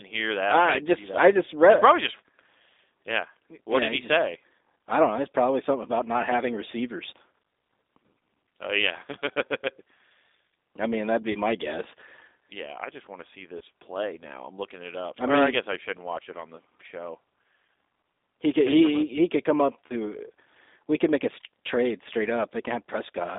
hear that. I, I just that. I just read. He's probably just. Yeah. What yeah, did he, he just, say? I don't know. It's probably something about not having receivers. Oh uh, yeah. I mean, that'd be my guess. Yeah, I just want to see this play now. I'm looking it up. I mean, or I guess I shouldn't watch it on the show. He could he, he could come up to. We could make a st- trade straight up. They can have Prescott,